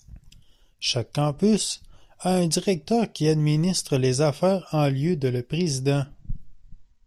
Chaque campus a un directeur qui administre les affaires en lieu de le président.